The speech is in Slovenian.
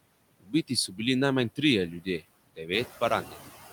Ubiti so bili najmanj trije ljudje, devet pa ranjenih.